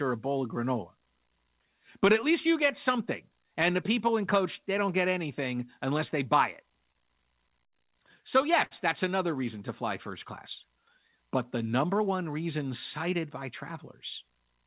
or a bowl of granola. But at least you get something. And the people in coach, they don't get anything unless they buy it. So, yes, that's another reason to fly first class. But the number one reason cited by travelers